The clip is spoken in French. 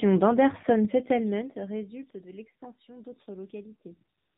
d'Anderson Settlement résulte de l'expansion d'autres localités.